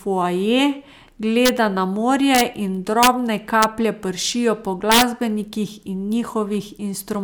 foaje, gleda na morje in drobne kaplje pršijo po glasbenikih in njihovih